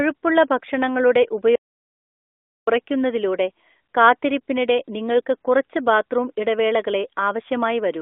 കൊഴുപ്പുള്ള ഭക്ഷണങ്ങളുടെ ഉപയോഗം കുറയ്ക്കുന്നതിലൂടെ, കാത്തിരിപ്പിനിടെ നിങ്ങൾക്ക് കുറച്ച് ബാത്ത്റൂം ഇടവേളകളേ ആവശ്യമായി വരൂ.